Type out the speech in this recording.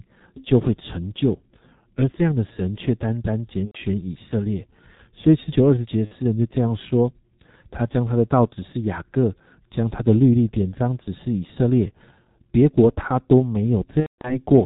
就会成就。而这样的神却单单拣选以色列，所以十九二十节诗人就这样说：他将他的道指是雅各，将他的律例典章只是以色列，别国他都没有这样待过。